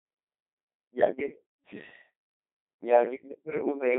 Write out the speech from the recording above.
Y alguien, sí, sí. Y alguien del bus me